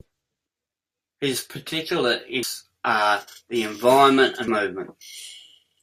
His particular interests are the environment and movements.